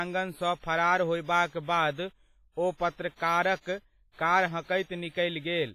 प्रांगणसँ फरार होयबाक बाद ओ पत्रकारक कार हँकैत निकलि गेल,